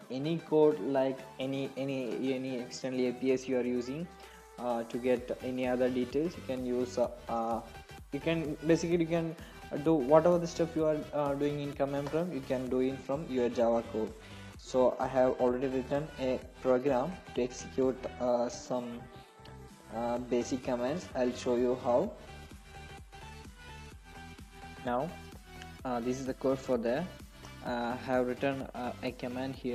any code like any any any external apis you are using uh, to get any other details you can use uh, uh, you can basically you can do whatever the stuff you are uh, doing in command prompt you can do it from your java code so i have already written a program to execute uh, some uh, basic commands i'll show you how now uh, this is the code for there uh, i have written uh, a command here